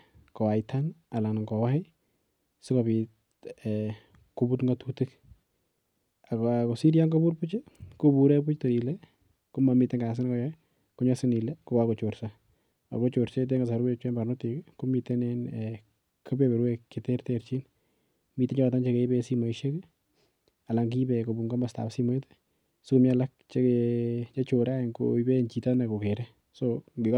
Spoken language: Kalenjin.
kowaitan anan kowai sigopit kobut ngatutik kosir yon kabur buch kobure buch toyile komami kasi ne koyoe konyasin ile ko kakochorso. Ago chorset en kasarwechu en barnotik komiten en keberberwek cheterterchin. Miten choto chekeiben simoisiek ana kiibe en komostab simoit sikomi alak che chere any koiben chito inne kokere. So